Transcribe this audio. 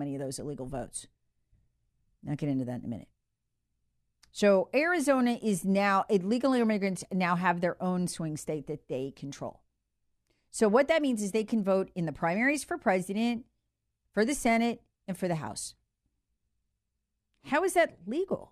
many of those illegal votes. I'll get into that in a minute. So Arizona is now, illegal immigrants now have their own swing state that they control. So what that means is they can vote in the primaries for president, for the Senate, and for the House. How is that legal?